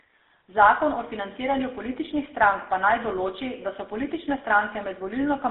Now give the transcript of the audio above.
Zakon o financiranju političnih strank pa naj določi, da so politične stranke med volilno